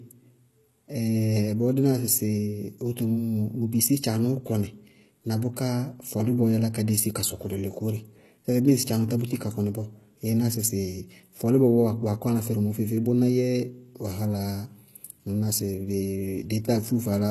bɔɔ dí náa sɩsɩ wóto mɔɔ mɔ, bʋ bisí tchaanʋʋ kɔnɩ, na bʋká fɔlíbɔɔ yálá ka dési ka sɔkɔ lɔlɔ goóre. Tɛfɛ bíɩ tchaanʋʋ tá búti sɔkɔ bɔɔ ɩí ná sɩ fɔlíbɔ bɔɔ maa kɔwana fɛdʋ feé-feé mɔ, bʋná yɛ wahálaá yá. Ŋñná sɩ dɩí táa fú faalaá